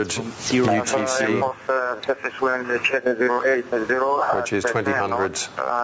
UTC, which is 2000